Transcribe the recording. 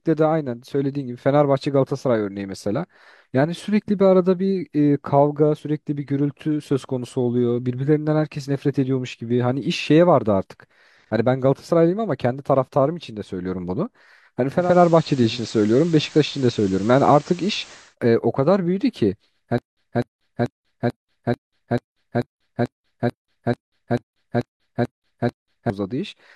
de aynen söylediğin gibi Fenerbahçe Galatasaray örneği mesela. Yani sürekli bir arada bir e, kavga, sürekli bir gürültü söz konusu oluyor. Birbirlerinden herkes nefret ediyormuş gibi. Hani iş şeye vardı artık. Hani ben Galatasaraylıyım ama kendi taraftarım için de söylüyorum bunu. Hani Fenerbahçe için söylüyorum, Beşiktaş için de söylüyorum. Yani artık iş e, o kadar büyüdü ki hani uzadı iş